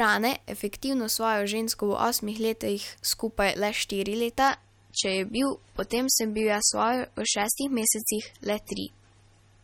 Brane efektivno s svojo žensko v osmih letih skupaj le štiri leta, če je bil, potem sem bil jaz s svojo v šestih mesecih le tri.